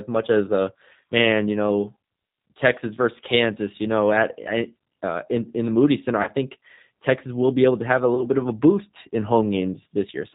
much as a uh, man, you know, Texas versus Kansas, you know, at uh, in, in the Moody Center. I think Texas will be able to have a little bit of a boost in home games this year.